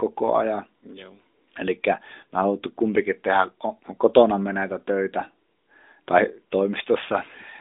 koko ajan. Eli mä haluttu kumpikin tehdä kotona näitä töitä tai toimistossa